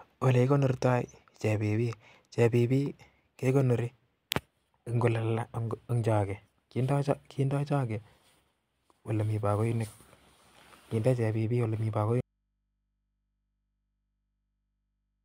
Olekikonortai chebibi kindoi Choge olemiii bagoinik amun lalangak.